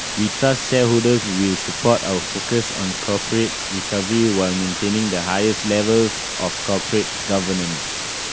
we trust shareholders will support our focus on corporate recovery while maintaining the highest levels of corporate governance